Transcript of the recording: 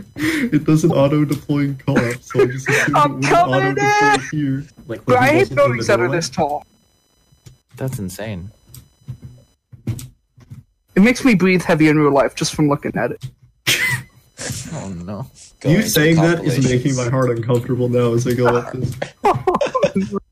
it doesn't auto deploy in co-op, so I just I'm coming in. Here. Like, Bro, I hate buildings that this tall. That's insane. It makes me breathe heavy in real life just from looking at it. oh no. Go you saying that is making my heart uncomfortable now as I go up, this. Uh,